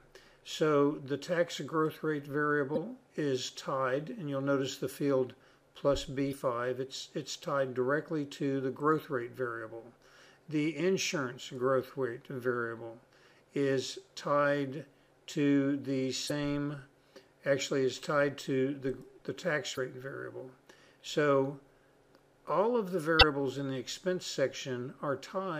So the tax growth rate variable is tied, and you'll notice the field plus B5, it's, it's tied directly to the growth rate variable. The insurance growth rate variable is tied to the same, actually is tied to the, the tax rate variable. So all of the variables in the expense section are tied